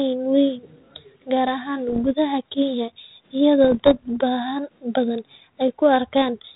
weyn, gaar ahaan gudaha Kenya, iyadoo dad badan ay u arkaan